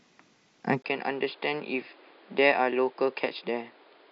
I can understand if there are local cats there